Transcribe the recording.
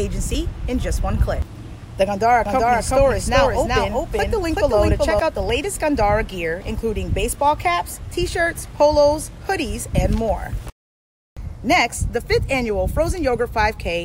agency in just one click. The Gándara Company store is now open. Click the link below to check out the latest Gándara gear, including baseball caps, t-shirts, polos, hoodies, and more. Next, the fifth annual Frozen Yogurt 5K